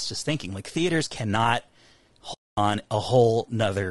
just thinking, like theaters cannot hold on a whole nother